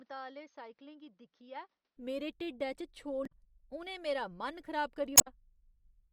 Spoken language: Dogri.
कीमता आह्‌ले साइकलें गी दिक्खियै मेरे ढिड्डै च छोल उ'नें मेरा मन खराब करी